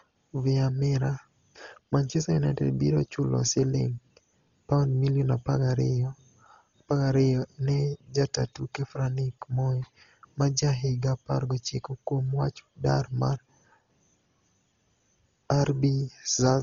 via Mirror) Manichester Uniited biro chulo silinig £12m/milioni 12 ni e jata tuke Franick Moe ma ja higa 19 kuom wach dar mar RB